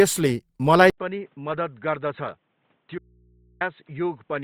त्यसले मलाई पनि मदद गर्दछ। त्यो अभ्यास योग पनि